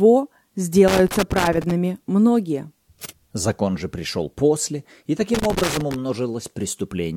сделаются праведными многие. Закон же пришел после, и таким образом умножилось преступление,